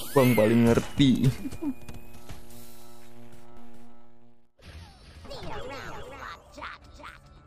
Bang paling ngerti.